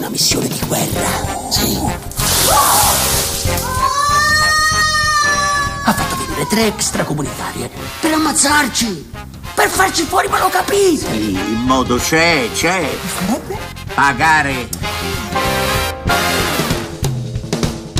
una missione di guerra. Sì. Ha fatto venire tre extracomunitarie eh, per ammazzarci, per farci fuori, ma lo capite? Sì, il modo c'è, c'è. Mi farebbe? Pagare.